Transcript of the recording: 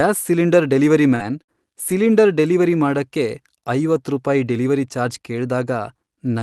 gas cylinder delivery man, cylinder delivery ಮಾಡಕ್ಕೆ ಐವತ್ತ್ ರೂಪಾಯಿ ಡೆಲಿವರಿ ಚಾರ್ಜ್ ಕೇಳ್ದಾಗ